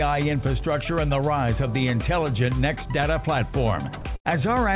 AI infrastructure and the rise of the intelligent next data platform. As our